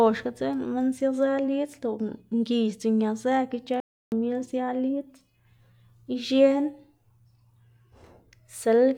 xloxga dzekna lëꞌ minn siazë lidz lëꞌ unaꞌ mgiy sdzinñazëkga ic̲h̲ë xfamil sia lidz ix̱ena silga